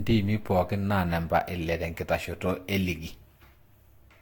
ntiimi pooki naa namba ile tenkitasheto e ligi.